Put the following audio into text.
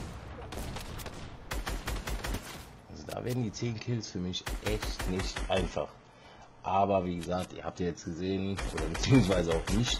Also da werden die 10 Kills für mich echt nicht einfach. Aber wie gesagt, ihr habt ja jetzt gesehen oder beziehungsweise auch nicht